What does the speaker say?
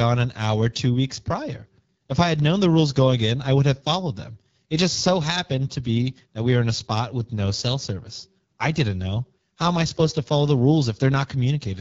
gone an hour two weeks prior? If I had known the rules going in, I would have followed them. It just so happened to be that we were in a spot with no cell service. I didn't know. How am I supposed to follow the rules if they're not communicated